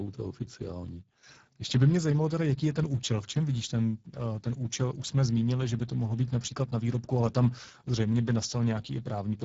ta oficiální. Ještě by mě zajímalo teda, jaký je ten účel, v čem vidíš ten, eh, ten účel. Už jsme zmínili, že by to mohlo být například na výrobku, ale tam zřejmě by nastal nějaký i právní